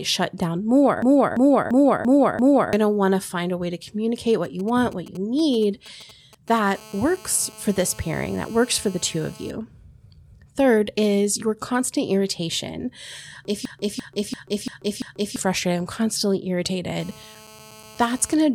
shut down more. going to want to find a way to communicate what you want, what you need that works for this pairing, that works for the two of you. Third is your constant irritation. If frustrated, I'm constantly irritated, that's going to